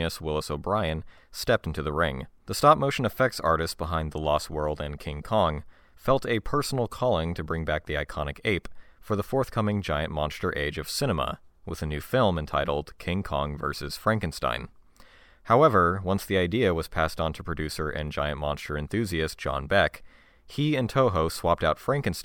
Willis O'Brien stepped into the ring. The stop motion effects artist behind The Lost World and King Kong felt a personal calling to bring back the iconic ape for the forthcoming giant monster age of cinema, with a new film entitled King Kong vs. Frankenstein. However, once the idea was passed on to producer and giant monster enthusiast John Beck, he and Toho swapped out Frankenstein